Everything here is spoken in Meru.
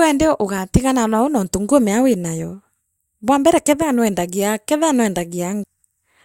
riruendi agaatigana nou nontu nguu meya nandi winayo bwambere kethia nwendagia kethia nwendagia nguu.